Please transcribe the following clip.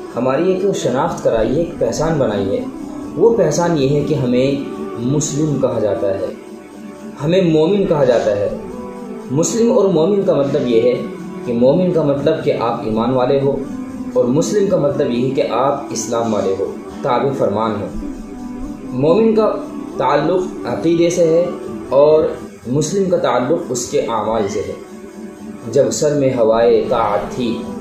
ہماری ایک شناخت کرائی ہے ایک پہچان بنائی ہے وہ پہچان یہ ہے کہ ہمیں مسلم کہا جاتا ہے ہمیں مومن کہا جاتا ہے مسلم اور مومن کا مطلب یہ ہے کہ مومن کا مطلب کہ آپ ایمان والے ہو اور مسلم کا مطلب یہ ہے کہ آپ اسلام والے ہو تعب فرمان ہو مومن کا تعلق عقیدے سے ہے اور مسلم کا تعلق اس کے اعمال سے ہے جب سر میں ہوائے طاعت تھی